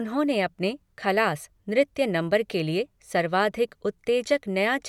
उन्होंने अपने 'खलास' नृत्य नंबर के लिए सर्वाधिक उत्तेजक नया